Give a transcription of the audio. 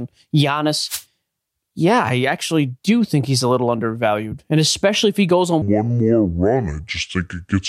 Giannis, yeah, I actually do think he's a little undervalued. And especially if he goes on one more run, I just think it gets